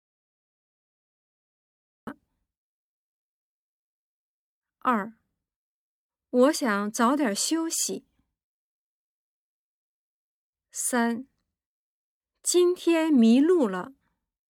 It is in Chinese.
了。二，我想早点休息。三，今天迷路了。